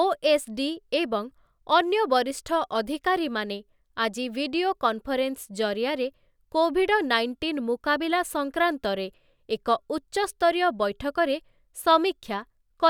OSD ଏବଂ ଅନ୍ୟ ବରିଷ୍ଠ ଅଧିକାରୀମାନେ ଆଜି ଭିଡିଓ କନଫରେନ୍ସ ଜରିଆରେ କୋଭିଡ ନାଇଣ୍ଟିନ୍ ମୁକାବିଲା ସଂକ୍ରାନ୍ତରେ ଏକ ଉଚ୍ଚସ୍ତରୀୟ ବୈଠକରେ ସମୀକ୍ଷା